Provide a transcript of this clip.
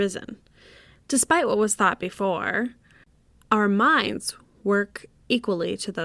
risen. Despite what was thought before, our minds work equally to those